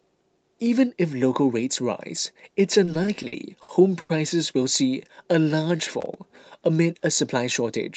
even if local rates rise it's unlikely home prices will see a large fall amid a supply shortage